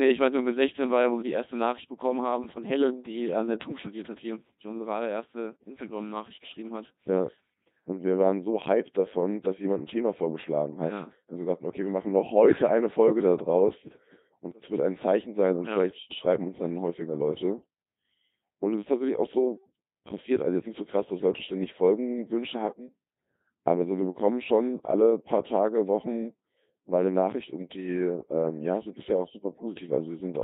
Nee, ich weiß nur, bei 16 war ja, wo wir die erste Nachricht bekommen haben von Helen, die an der TUM studiert hat hier, die unsere allererste Instagram-Nachricht geschrieben hat. Ja. Und wir waren so hyped davon, dass jemand ein Thema vorgeschlagen hat, ja. dass wir dachten, okay, wir machen noch heute eine Folge da draus. Und das wird ein Zeichen sein und ja. vielleicht schreiben uns dann häufiger Leute. Und es ist tatsächlich auch so, passiert. Also jetzt nicht so krass, dass Leute ständig Folgenwünsche hatten. Aber so, wir bekommen schon alle paar Tage, Wochen mal eine Nachricht und die, ähm, ja, sind bisher auch super positiv. Also wir sind